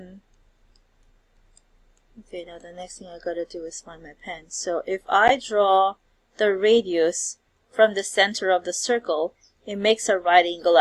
okay, now the next thing I gotta do is find my pen. So if I draw the radius from the center of the circle, it makes a right angle